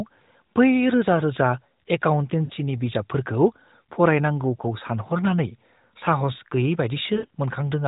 बै रोजा-रोजा एकाउन्टेनसिनि बिजाबफोरखौ फरायनांगौखौ सानहरनानै साहस गैयैबायदिसो मोनखादों